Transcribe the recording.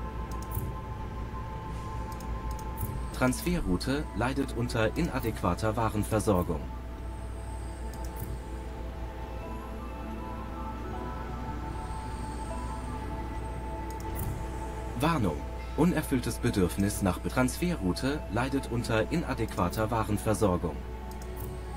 Transferroute leidet unter inadäquater Warenversorgung. Warnung. Unerfülltes Bedürfnis nach Transferroute leidet unter inadäquater Warenversorgung.